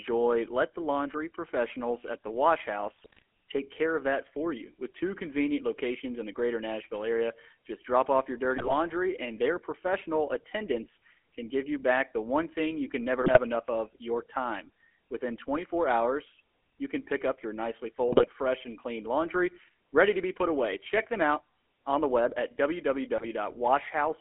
enjoy? Let the laundry professionals at the Wash House take care of that for you with two convenient locations in the greater Nashville area. Just drop off your dirty laundry, and their professional attendants can give you back the one thing you can never have enough of your time. Within 24 hours, you can pick up your nicely folded, fresh, and clean laundry ready to be put away. Check them out on the web at www.washhouseclean.com.